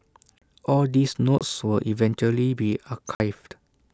all these notes will eventually be archived